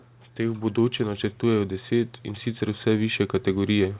Teh v bodoče načrtujejo deset, in sicer vse višje kategorije.